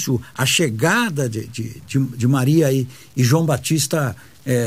a chegada de, de, de, de Maria e, e, João Batista é,